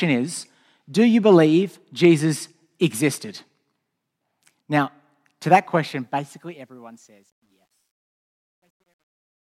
is Do you believe Jesus existed? Now, to that question, basically everyone says yes. Basically, everyone says yes.